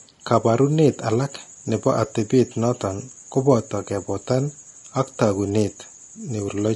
Kaabarunet alak ne po atepet noton ko boto ke boton ak taakunet neurologic.